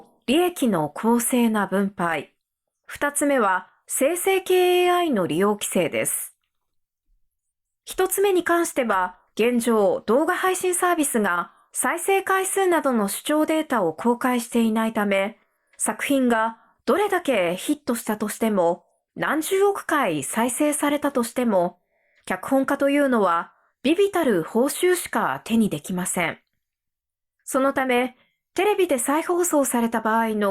利益の公正な分配。二つ目は生成系 AI の利用規制です。一つ目に関しては、現状動画配信サービスが再生回数などの主張データを公開していないため、作品がどれだけヒットしたとしても、何十億回再生されたとしても、脚本家というのはビビたる報酬しか手にできません。そのため、テレビで再放送された場合